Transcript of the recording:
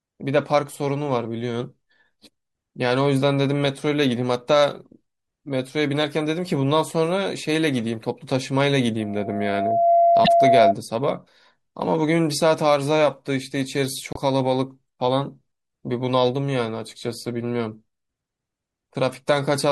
bir de park sorunu var biliyorsun yani o yüzden dedim metro ile gideyim hatta Metroya binerken dedim ki bundan sonra şeyle gideyim, toplu taşımayla gideyim dedim yani. Daha mantıklı geldi sabah. Ama bugün bir saat arıza yaptı işte içerisi çok kalabalık falan. Bir bunaldım yani açıkçası bilmiyorum. Trafikten kaçalım